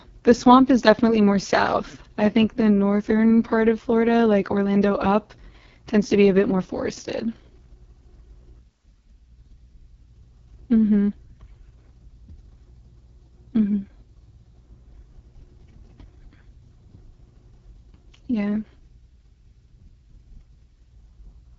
The swamp is definitely more south. I think the northern part of Florida, like Orlando up, tends to be a bit more forested. Mhm. Mhm. Yeah.